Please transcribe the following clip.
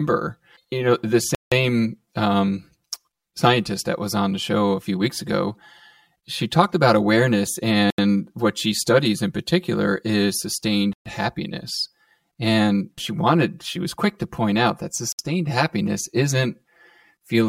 remember you know, the same um, scientist that was on the show a few weeks ago, she talked about awareness, and what she studies in particular is sustained happiness. And she wanted, she was quick to point out that sustained happiness isn't